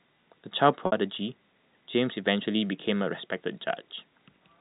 A child prodigy James eventually became A respected judge